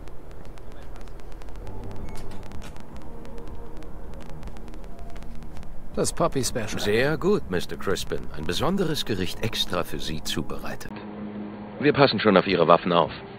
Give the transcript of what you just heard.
Das Poppy Special. Sehr gut, Mr. Crispin. Ein besonderes Gericht extra für Sie zubereitet. Wir passen schon auf Ihre Waffen auf.